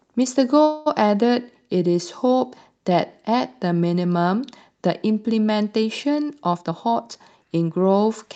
Mister Goh added it is hoped that at the minimum the implementation of the halt in growth